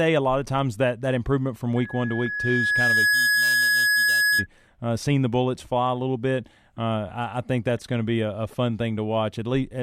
say a lot of times that that improvement from week one to week two is kind of a huge moment once you've actually uh, seen the bullets fly a little bit uh, I, I, think that's going to be a, a, fun thing to watch, at least at